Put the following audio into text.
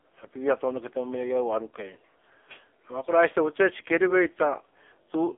egu pipia tounoke teu moi ee arukei egu ako rice egu toi skell pee taa tuu